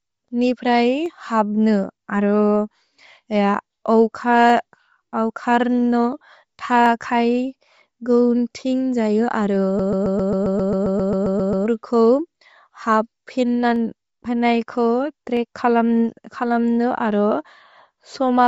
निप्रै हप्नु अरो औकर्नो थ खै गौथिन्ग् जैयो अरो। गिरिपुर्को हपिनन् बनय्को त्रे खलम्नु अरो सोमलै